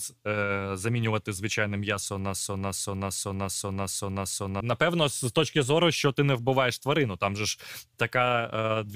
е, замінювати звичайне м'ясо на напевно, з точки зору, що ти не вбиваєш тварину. Там же ж така